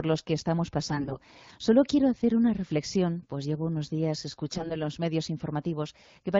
los que estamos pasando. Solo quiero hacer una reflexión, pues llevo unos días escuchando en los medios informativos que